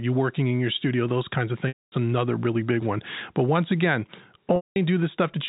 you working in your studio those kinds of things another really big one but once again only do the stuff that